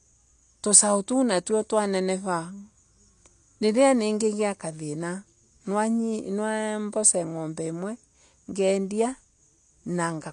tuo natuo twaneneva riria ningegia kathina nwa mbose ngombe imwe ngedia na